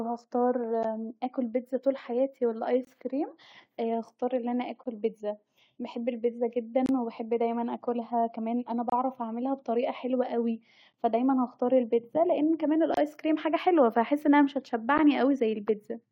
هختار اكل بيتزا طول حياتي ولا ايس كريم هختار أن انا اكل بيتزا بحب البيتزا جدا وبحب دايما اكلها كمان انا بعرف اعملها بطريقه حلوه اوي ف دايما هختار البيتزا لأن كمان الايس كريم حاجه حلوه ف هحس انها مش هتشبعني اوي زي البيتزا